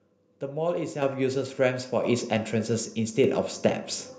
the mall itself uses ramps for its entrances instead of steps